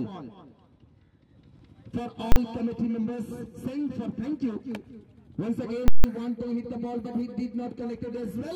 ball. For all committee members, saying for thank you. Once again, wanted to hit the ball, but he did not collect it as